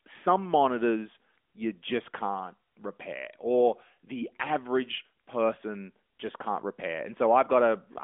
some monitors you just can't repair, or the average person just can't repair. And so I've got a